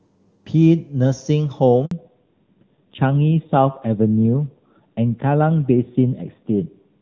Paean Nursing Home Changi South Avenue and Kallang Basin Estate